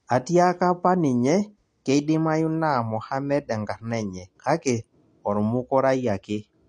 atiaka apa ninye keidimayu naa Mohamed enkarna enye kake ormukurai ake